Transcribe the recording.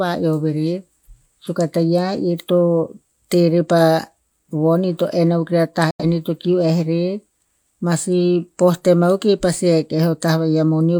va'eov erer. Suk a tayiah ir to, te rer pa, von ito en akuk rer a tah en i to kiu eh rer. Masi poh tem akuk ir pasi hek eh a tah va'ih a moni